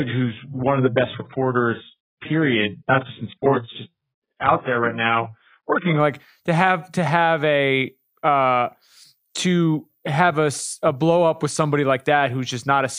who's one of the best reporters, period, not just in sports, just out there right now working, like to have to have a uh, to have a, a blow up with somebody like that who's just not a